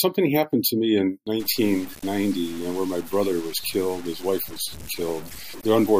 something happened to me in 1990, you know, where my brother was killed, his wife was killed, their unborn